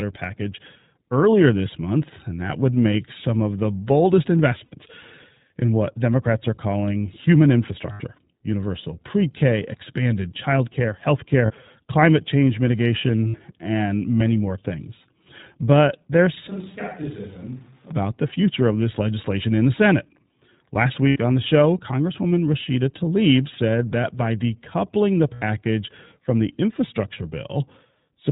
Better package earlier this month, and that would make some of the boldest investments in what Democrats are calling human infrastructure universal pre K, expanded childcare, healthcare, climate change mitigation, and many more things. But there's some skepticism about the future of this legislation in the Senate. Last week on the show, Congresswoman Rashida Tlaib said that by decoupling the package from the infrastructure bill,